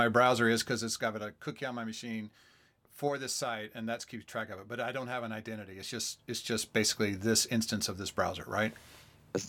browser is because it's got a cookie on my machine for this site and that's keeps track of it. But I don't have an identity. It's just it's just basically this instance of this browser, right?